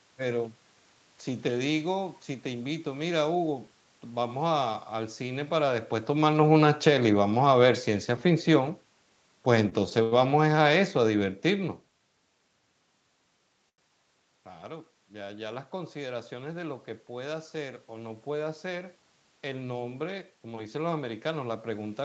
Pero si te digo, si te invito, mira, Hugo, vamos a- al cine para después tomarnos una chela y vamos a ver ciencia ficción, pues entonces vamos es a eso, a divertirnos. Claro, ya, ya las consideraciones de lo que pueda hacer o no pueda hacer, el nombre, como dicen los americanos, la pregunta contesta